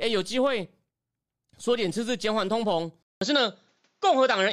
哎，有机会缩减赤字、减缓通膨。可是呢，共和党人